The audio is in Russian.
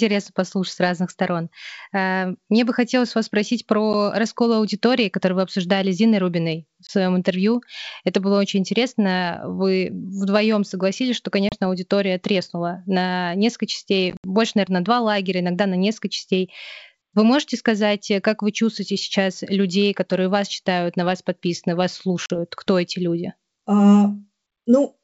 интересно послушать с разных сторон. Э, мне бы хотелось вас спросить про раскол аудитории, который вы обсуждали с Зиной Рубиной в своем интервью. Это было очень интересно. Вы вдвоем согласились, что, конечно, аудитория треснула на несколько частей, больше, наверное, на два лагеря, иногда на несколько частей. Вы можете сказать, э, как вы чувствуете сейчас людей, которые вас читают, на вас подписаны, вас слушают? Кто эти люди? А, ну,